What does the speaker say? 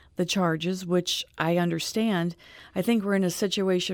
the charges, which I understand. I think we're in a situation